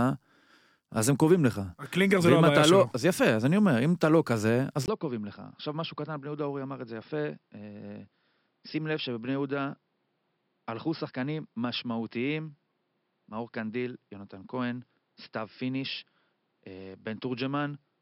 אז הם קובעים לך. הקלינגר זה לא הבעיה לא- שלו. לא, אז יפה, אז אני אומר, אם אתה לא כזה, אז לא קובעים לך. עכשיו משהו קטן, בני יהודה אורי אמר את זה יפה. אה, שים לב שבבני יהודה הלכו שחקנים משמעותיים, מאור קנדיל, יונתן כהן, סתיו פיניש, אה, בן תורג'מן,